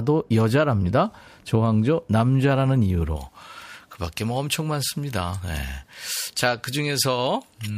나도 여자랍니다, 조항조 남자라는 이유로. 그 밖에 뭐 엄청 많습니다. 네. 자, 그 중에서,